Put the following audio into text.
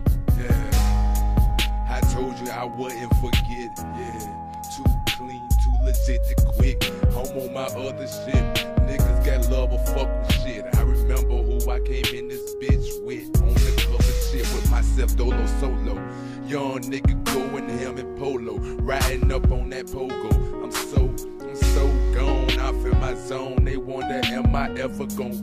Yeah. I told you I wouldn't forget. Yeah. Too clean, too legit to quit. Home on my other shit. Niggas got love or fuck with shit. I remember who I came in this bitch with. On the cover shit with myself, Dolo Solo. Young nigga going him in polo, riding up on that pogo. I'm so, I'm so gone, I feel my zone. They wonder, am I ever gon'